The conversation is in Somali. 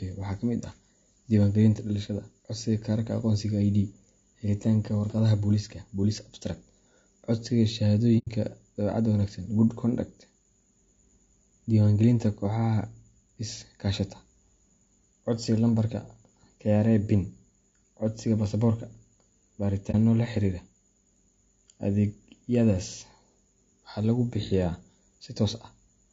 bixiyo waxaa ka mid ah: diiwaangelinta dhalashada, codsiga kaararka aqoonsiga ID, helitaanka warqadaha booliska police abstracts, codsiga shahaadooyinka dabeecadda wanaagsan good conduct, diiwaangelinta kooxaha is kaashatada, codsiga lambarka KRA PIN, codsiga baasaboorka, iyo baaritaanada la xiriira. Adeegyadaas waxaa lagu bixiyaa si toos ah.